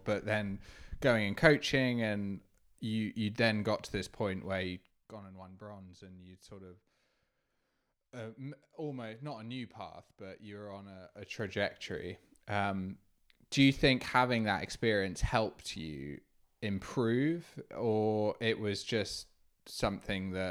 but then going and coaching, and you you then got to this point where you had gone and won bronze, and you'd sort of uh, almost not a new path, but you're on a, a trajectory. Um, do you think having that experience helped you improve, or it was just something that